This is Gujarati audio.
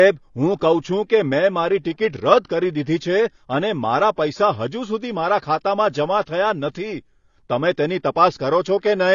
હું કહું છું કે મેં મારી ટિકિટ રદ કરી દીધી છે અને પૈસા હજુ સુધી મારા ખાતામાં જમા થયા નથી. તમે તેની તપાસ કરો છો કે નહીં?